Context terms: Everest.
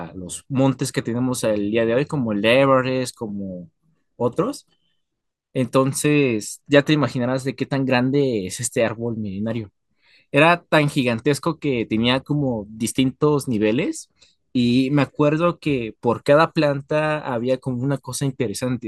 los montes que tenemos el día de hoy, como el Everest, como otros. Entonces, ya te imaginarás de qué tan grande es este árbol milenario era tan gigantesco que tenía como distintos niveles y me acuerdo que por cada planta había como una cosa interesante.